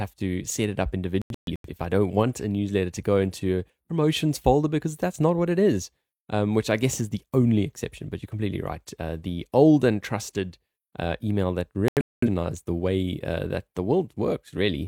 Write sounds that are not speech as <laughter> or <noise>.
have to set it up individually if, if I don't want a newsletter to go into a promotions folder because that's not what it is, um, which I guess is the only exception. But you're completely right. Uh, the old and trusted uh, email that <laughs> revolutionized the way uh, that the world works, really,